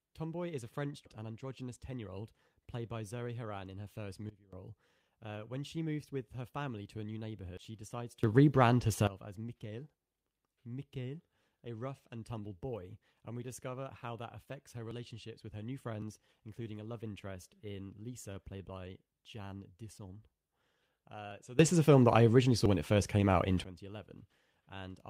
Tomboy is a French an androgynous 10 year old, played by Zoe Héran in her first movie role. Uh, when she moves with her family to a new neighborhood, she decides to rebrand herself as Mikhail. Mikhail, a rough and tumble boy, and we discover how that affects her relationships with her new friends, including a love interest in Lisa, played by Jeanne Disson. Uh, so this is a film that I originally saw when it first came out in 2011, and